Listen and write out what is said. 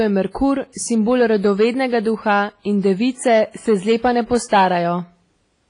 Merkur, simbol radovednega duha in device se zlepa ne postarajo.